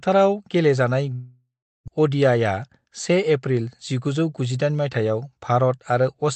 फोथाराव गेलेजानाय अ.डि.आइ.आ 1 एप्रिल 1998 मायथाइयाव भारत आरो